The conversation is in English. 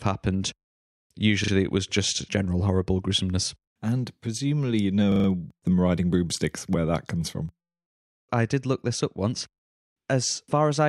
happened. Usually it was just general horrible gruesomeness. And presumably you know them riding broomsticks, where that comes from. I did look this up once. As far as I